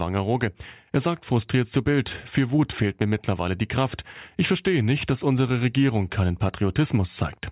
Wangerooge. Er sagt frustriert zu Bild, für Wut fehlt mir mittlerweile die Kraft. Ich verstehe nicht, dass unsere Regierung keinen Patriotismus zeigt.